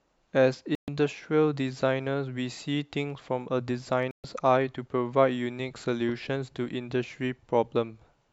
as industrial designers we see things from A designer's eye to provide unique solutions to industry problems